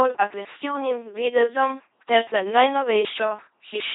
bolj agresivnim videzom ter z najnovejšo hišno